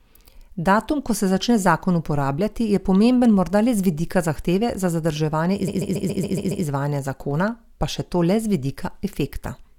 Datum, ko se začne zakon uporabljati, je pomemben morda le z vidika zahteve za zadržanje izvajanja zakona, pa še to le z vidika efekta.